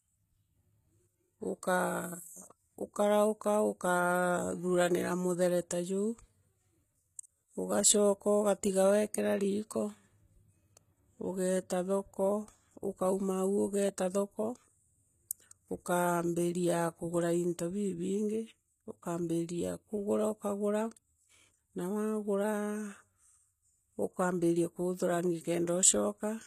ukaa, ukarauka, ukathuranira muthere ta juu, ugachoka ugatiga weekira riiko, ugeeta thoko, ukauma au ugeeta thoko, ukaambiria kuugura into bibingi, ukambiria kugura ukagura, na waagura, ukambiria kutharania konda uchooka